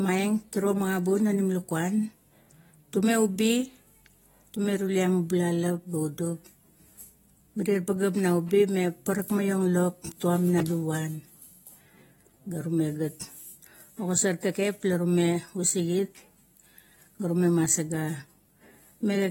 Temaieng turuo magabun onim lukuan tume ubi, tume tulian ubialop, ga udup, mirier pageap naubi, me paparak maiong lop tuam na luvan. La rume gat ogasor kekep la rume usigit ga rume masaga. Me